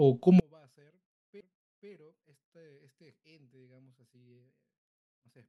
o cómo va a ser, pero este, este ente, digamos así, eh, no sé, espacial,